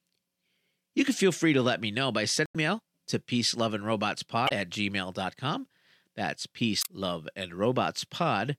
You can feel free to let me know by sending email to peaceloveandrobotspod at gmail.com. That's peaceloveandrobotspod